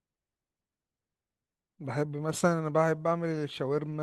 بحب مثلا انا بحب اعمل الشاورما